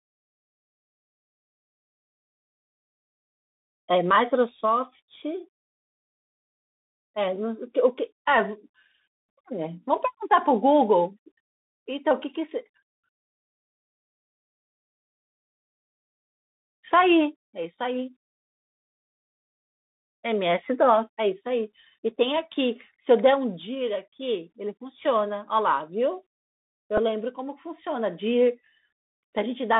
É Microsoft. É, não- o que, o que- é, É. Vamos perguntar para o Google. Então, o que que... se- Isso aí, é isso aí. MS-DOS, é isso aí. E tem aqui, se eu der um dir aqui, ele funciona. Olha lá, viu? Eu lembro como funciona. Dir, se a gente dá